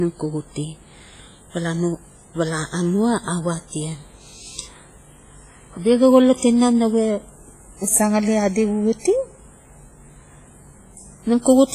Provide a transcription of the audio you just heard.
nom xuxute bala no bala anua a we atia. Bia xa xolot ina nawe u san ngali adi xuxute nom xuxute